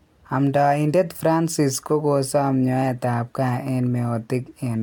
Amdaitet francis kokosam nyoetap ngaa en meotik en